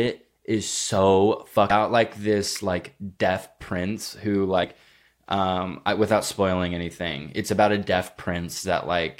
is so fucking about like this like deaf prince who like um I, without spoiling anything. It's about a deaf prince that like